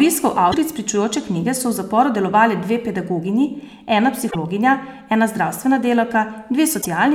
obiskov avtoric pričujoče knjige so v zaporu delovale dve pedagoginji, ena psihologinja, ena zdravstvena delavka, dve socialni